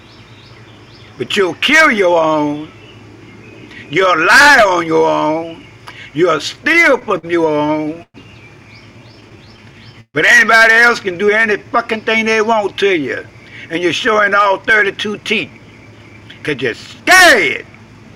But you'll kill your own. You'll lie on your own. You'll steal from your own. But anybody else can do any fucking thing they want to you. And you're showing all 32 teeth. Because you're scared.